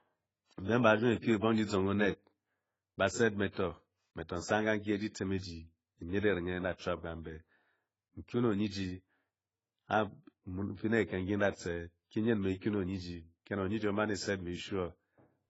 mbe mba ryu ba kyu ebong dizong oned. me to n sang ganki ke dyitiem ejyi n nyiding ereng n da chuap kambe. n kyu ne ony jyi. a a n fii ne kiked nki n–da tce e kinyin e kyu ne onyi jyi ke na onyi jyi o man e–sed beshuoo.